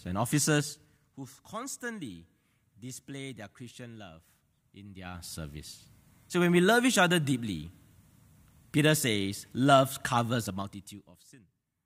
and officers who constantly display their Christian love in their service. So when we love each other deeply, Peter says, love covers a multitude of sin.